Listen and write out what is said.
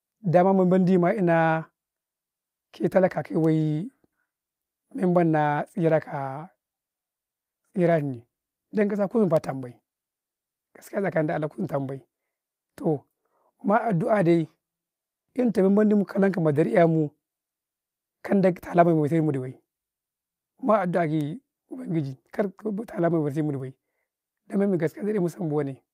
dama ma mandi ma'inaa, ke talaka kai wayyi, menb bai na tsira ka, tsira'eni, dan kasa kuzamfa tambay, gaskiya tsakani da allah kuzum tambay, toh ma addu, ah dai, ennta men mendi muka lankau madar'e amu, kan dage tala musai wa ɗi bay, ma addu, ah ye ubangiji kar tala musai wa ɗi bay. Dan men mi gaskiya gyi ɗan musam bone,